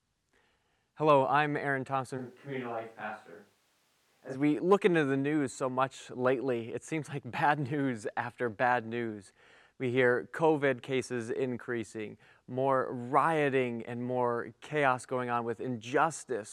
Hello, I'm Aaron Thompson, Community Life Pastor. As we look into the news so much lately, it seems like bad news after bad news. We hear COVID cases increasing, more rioting and more chaos going on with injustice.